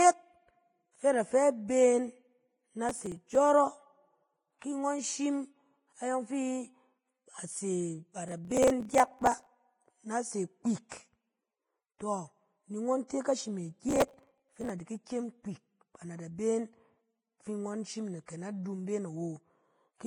gyet, fɛ da fɛ beng, na se jɔrɔ. Ki ngɔn shim ayɔng fi a da se- ba da beng gyet bà, na se kpik, tɔ! Ni ngɔn te kashi me gyet, fɛ na di ki kyem kpik, na na da beng fi ngɔn shim kɛ na du beng awo. Ki